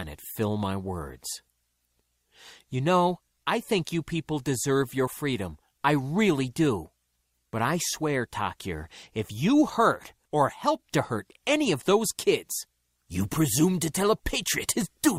fill my words. You know, I think you people deserve your freedom. I really do. But I swear, Takir, if you hurt or help to hurt any of those kids, you presume to tell a patriot his